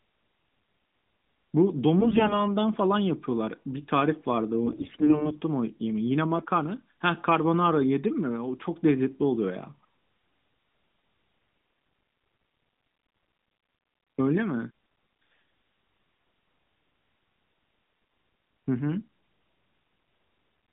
Bu domuz yanağından falan yapıyorlar. Bir tarif vardı o ismini unuttum o yemeğin. Yine makarna. Ha carbonara yedim mi? O çok lezzetli oluyor ya. Öyle mi? Hı hı.